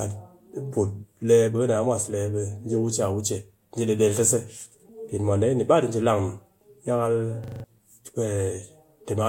kat put lee ɓe kɨ naa mwase le be ji wuce a wuce, ni del ta se, pinmwan dee ni baa di ji lang muw. Yakal ni del